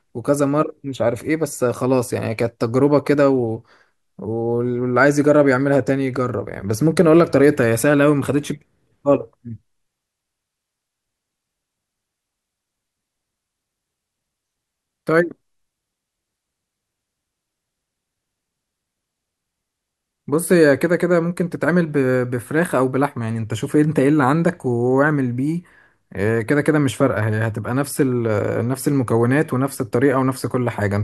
وكذا مره مش عارف ايه بس خلاص يعني كانت تجربه كده و... واللي عايز يجرب يعملها تاني يجرب يعني بس ممكن اقول لك طريقتها هي سهله قوي ما خدتش خالص طيب بص هي كده كده ممكن تتعمل ب- بفراخ او بلحمه يعني انت شوف إيه انت ايه اللي عندك واعمل بيه آه، كده كده مش فارقه هي هتبقى نفس ال- نفس المكونات ونفس الطريقه ونفس كل حاجه انت